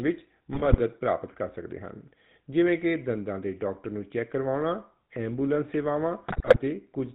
ਵਿੱਚ ਮਦਦ ਪ੍ਰਾਪਤ ਕਰ ਸਕਦੇ ਹਨ ਜਿਵੇਂ ਕਿ ਦੰਦਾਂ ਦੇ ਡਾਕਟਰ ਨੂੰ ਚੈੱਕ ਕਰਵਾਉਣਾ ਐਂਬੂਲੈਂਸ ਸੇਵਾਵਾਂ ਅਤੇ ਕੁਝ